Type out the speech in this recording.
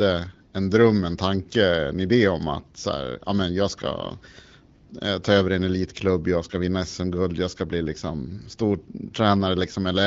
en dröm, en tanke, en idé om att så här, amen, jag ska eh, ta över en elitklubb, jag ska vinna SM-guld, jag ska bli liksom stor tränare liksom, eller